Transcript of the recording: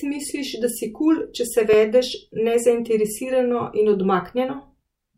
misliš, da si kul, če se vedeš nezainteresirano in odmaknjeno?